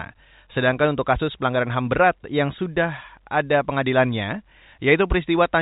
Sedangkan untuk kasus pelanggaran HAM berat yang sudah ada pengadilannya, yaitu peristiwa